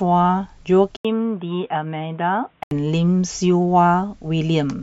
Chua Joaquim D'almeida and Lim Siew Wai William